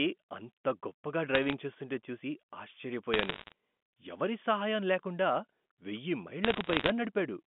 అంత గొప్పగా డ్రైవింగ్ చేస్తుంటే చూసి ఆశ్చర్యపోయాను! ఎవరి సహాయం లేకుండా వెయ్యి మైళ్ళకు పైగా నడిపాడు!